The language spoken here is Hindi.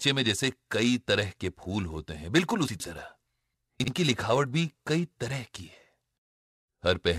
में जैसे कई तरह के फूल होते हैं बिल्कुल उसी तरह इनकी लिखावट भी कई तरह की है हर